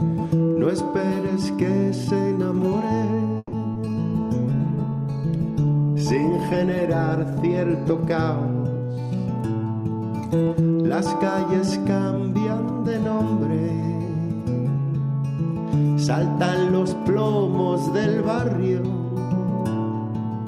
No esperes que generar cierto caos. Las calles cambian de nombre, saltan los plomos del barrio.